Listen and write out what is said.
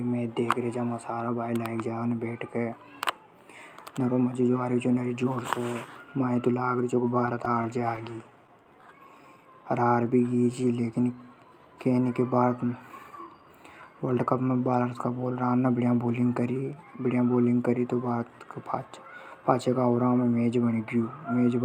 मैच देखर्या चा मा सारा भाईला एक जाग ने। नरो मजो आर्यो छो। माये तो लागर्यो छो क भारत हार जागी। अर हार भी गीची पर केवे नी के भारत का बालरा ने बढ़िया बॉलिंग करी। बढ़िया बॉलिंग करी तो पाछे का ओवरा में मैच बणग्यो। मैच